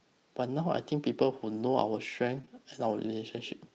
but now I think people who know our strength and our relationship